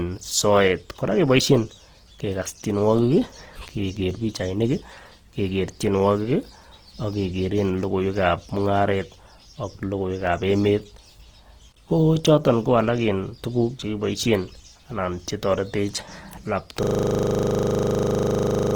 soet. Koraa keboishen kekas tyenuokik kii Keker pichainik kii, Keker tyenuokik, kii ak kekeren lokoiwek ab mungaret ak lokoiwek ab emet ko choton ko alak en tukuk chekiboishen anan chetoretech laptop